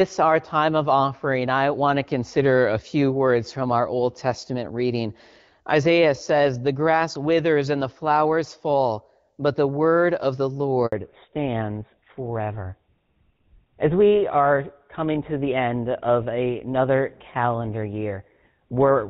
this, our time of offering, I want to consider a few words from our Old Testament reading. Isaiah says, The grass withers and the flowers fall, but the word of the Lord stands forever. As we are coming to the end of another calendar year, we're